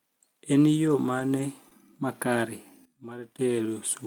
en you mane ma kare mar tedo